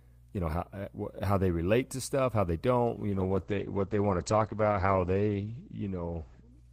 you know how uh, how they relate to stuff, how they don't, you know what they what they want to talk about, how they you know